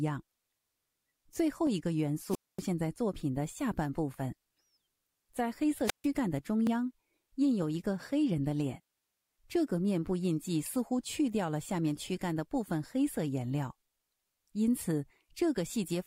样。最后一个元素现在作品的下半部分，在黑色干的中央，印有一个黑人的脸。这个面部印记似乎去掉了下面躯干的部分黑色颜料，因此这个细节